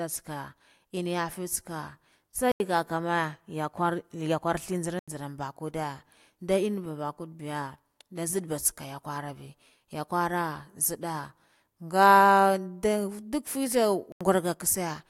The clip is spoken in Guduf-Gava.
tseka, enna yaji tsika tseyi gakame ya kwar yakwar thi nzeren nzera mbakuda pda in da mbakudeya, nda nzidda da tseka yakwora yakwora nzidda nga nda dakfitse ngar kwe kusa